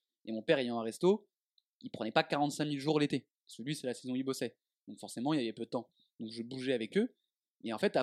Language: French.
Et mon père ayant un resto, il prenait pas 45 000 jours l'été. Celui, c'est la saison où il bossait. Donc forcément, il y avait peu de temps. Donc je bougeais avec eux. Et en fait, à